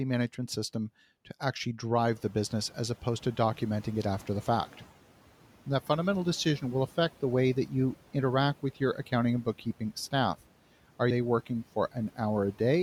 management system to actually drive the business as opposed to documenting it after the fact. And that fundamental decision will affect the way that you interact with your accounting and bookkeeping staff. Are they working for an hour a day